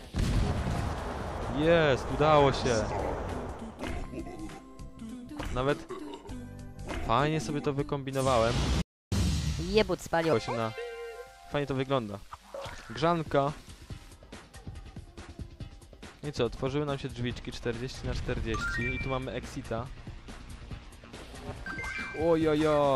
Jest, udało się. Nawet fajnie sobie to wykombinowałem. Jebut spaliło się na... Fajnie to wygląda. Grzanka no i co, otworzyły nam się drzwiczki 40 na 40 i tu mamy exita. Ojojoj!